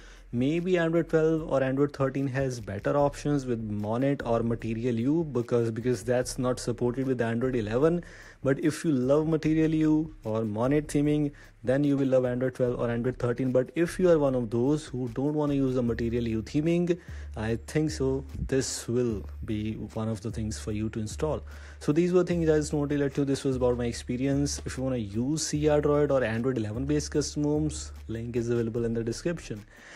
maybe android 12 or android 13 has better options with monet or Material You because because that's not supported with android 11 but if you love Material You or monet theming then you will love android 12 or android 13 but if you are one of those who don't want to use the material you theming i think so this will be one of the things for you to install so these were things i just wanted to let you this was about my experience if you want to use cr droid or android 11 based custom ROMs, link is available in the description